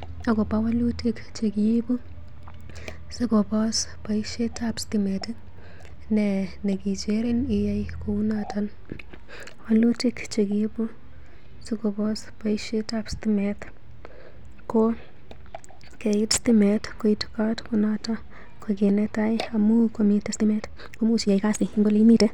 agobo walutik chekiibu sigobos boisietab sitimet nee nekicheren iyai kounoton walutik che kiibu sikobos boisietab sitimet. Ko keib sitimet koit kot ko noto kit netai amun komiten sitimet komuch koiyai kasi en ole imiten